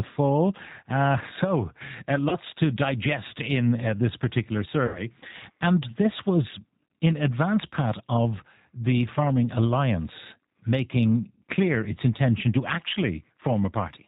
fall. Uh, so, uh, lots to digest in uh, this particular survey. And this was in advance, Pat, of the Farming Alliance making clear its intention to actually form a party.